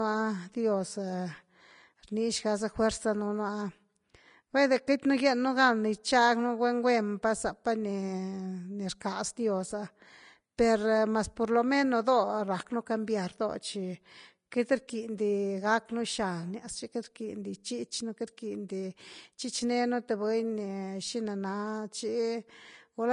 dios rnix casa fuerz danunu ha, baide queitynu gieñnu gan de nigichagnu guen guenpa zapa ni rcas dios va per mas por lomenos dóh rqacknu cambiar do chi queity rquiñ di gacknuxanias, chi queity rquiñ di gichich nú queity rquiñ di gichichnenu th buny ni xina na chi gula